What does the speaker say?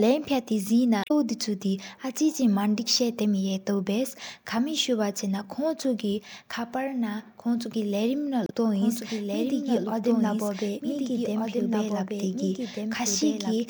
ལ་བུ་དི་དེ་འཇི་ཉིང་མན་བཞིན་ས་སྟེང་། ཡེ་ཏོའུ་བེ་ཀ་མི་སྒོར་ཆེ་སྐྱིན་འདི་ཀོང་ཆུ་གི་། ཁ་དྲིས་ན་ལ་རུར་གཞི་ནང་ལས་མི་དེ་གི་གོ་དེ། ཕ་བོ་བེ་མི་དེ་གི་གོ་དེ་ལིབ་ཏོའུ་བ་ཏོའུ་གི་ཡ་གར།